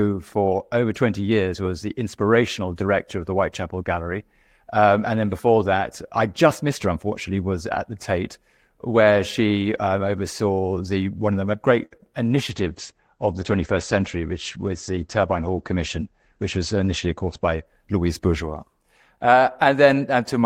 who for over 20 years was the inspirational director of the Whitechapel Gallery. Um, and then before that, I just missed her, unfortunately, was at the Tate, where she um, oversaw the one of the great initiatives of the 21st century, which was the Turbine Hall Commission, which was initially, of course, by Louise Bourgeois. Uh, and then uh, to